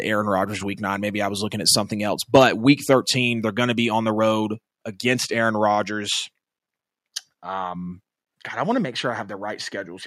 Aaron Rodgers week 9. Maybe I was looking at something else. But week 13, they're going to be on the road against Aaron Rodgers. Um God, I want to make sure I have the right schedules